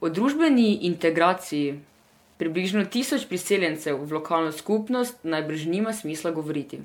O družbeni integraciji približno tisoč priseljencev v lokalno skupnost najbrž nima smisla govoriti.